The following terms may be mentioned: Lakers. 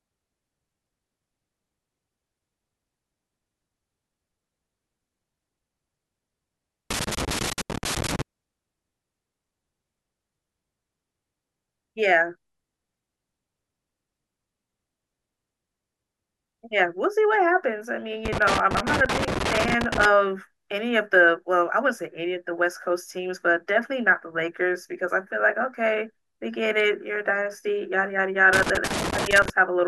Yeah. Yeah, we'll see what happens. I mean, you know, I'm, I'm not a big fan of any of the, well, I wouldn't say any of the West Coast teams, but definitely not the Lakers because I feel like, okay, we get it. You're a dynasty, yada, yada, yada. Let, let somebody else have a little